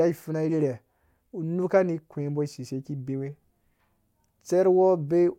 ipfuna irhirhe unuka ni kuwe mbɔ sisei ki bewe tserhwɔ bei